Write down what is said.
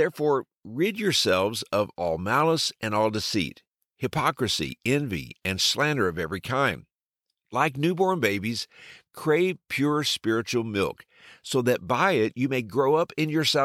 Therefore, rid yourselves of all malice and all deceit, hypocrisy, envy, and slander of every kind. Like newborn babies, crave pure spiritual milk, so that by it you may grow up in your